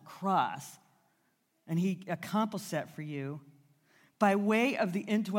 cross, and he accomplished that for you by way of the indwelling